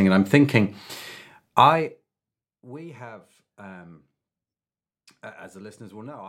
and I'm thinking, I we have um, as the listeners will know,